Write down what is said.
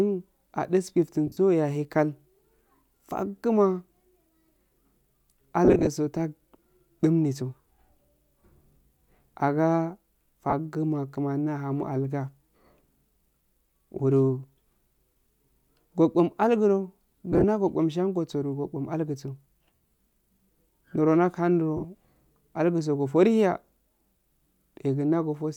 adisfiftun tsoyaheka fakiguma algitso tak dumni tso aga fakgiuma kimani nahamu alga uro koben algi do gi nagoben siyan ko tsodu goben algitso neron dahkhan do algitso gofori hiya eh kinda gofo